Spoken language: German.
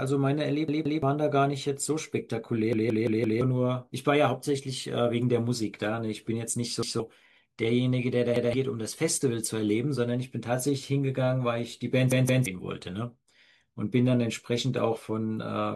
also meine Erlebnisse waren da gar nicht jetzt so spektakulär. Ich war halt einfach nur, ich war ja hauptsächlich äh, wegen der Musik da. Ne? Ich bin jetzt nicht so derjenige, der da hingeht, um das Festival zu erleben, sondern ich bin tatsächlich hingegangen, weil ich die Bands gern sehen wollte. Ne? und bin dann entsprechend auch von, äh,